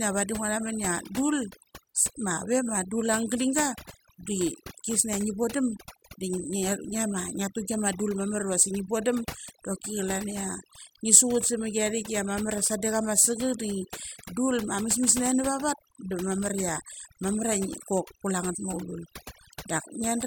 vadi nguath a mun ia dul ma va ma dul angling a de kisnia ngi bodem de ngiat nghma ngiatu gima dul mamar va sik ngi vodem doki klan ia ngi suchut semigathic ia mamar. Sadechama segek de dul ma mesmes nae navavet de mamar ia mamar ia ngi chok kulength maulul dak ngi